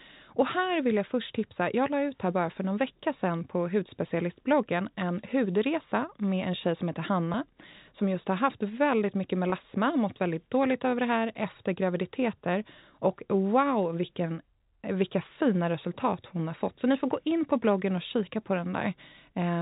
Och här vill jag först tipsa, jag la ut här bara för någon vecka sedan på hudspecialistbloggen en hudresa med en tjej som heter Hanna som just har haft väldigt mycket melasma, mått väldigt dåligt över det här efter graviditeter och wow vilken vilka fina resultat hon har fått. Så ni får gå in på bloggen och kika på den där. Ehm,